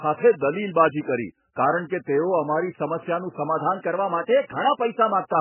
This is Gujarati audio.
સાથે દલીલબાજી કરી કારણ કે તેઓ અમારી સમસ્યાનું સમાધાન કરવા માટે ઘણા પૈસા માંગતા